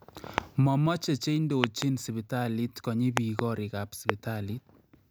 Momache cheindochin sibitalit konyi biik korikaab sibitaalit